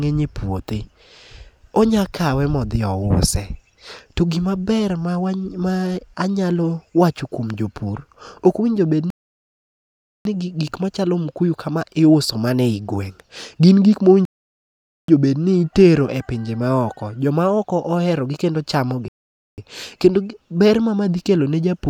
mang'eny e puothe, onya kawe modhi ouse. To gimaber ma anyalo wacho kuom jopur ,ok owinjo bed ni gik machalo kaka mukuyu kama iuso mana e gweng'. Gin gik mowinjo bed ni itero e pinje maoko. Jok maoko oherogi kendo chamogi. Kendo ber ma madhi kelo ne japur